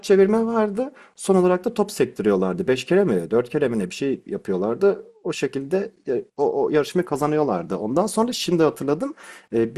çevirme vardı. Son olarak da top sektiriyorlardı. Beş kere mi, dört kere mi ne bir şey yapıyorlardı. O şekilde e, o, o yarışmayı kazanıyorlardı. Ondan sonra şimdi hatırladım. e,